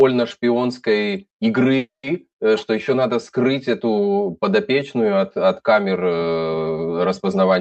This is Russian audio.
подпольно-шпионской игры, э, что еще надо скрыть эту подопечную от, от камер э, распознавания